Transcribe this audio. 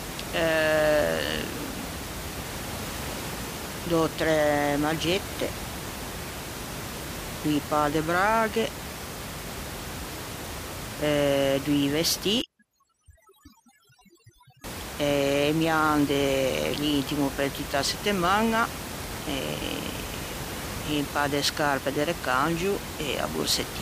doe ò træ maggette, doi pâ de braghe, doî vestî, e miande e l'intimo pe tutta a settemaña, un pâ de scarpe de recangio e a borsettiña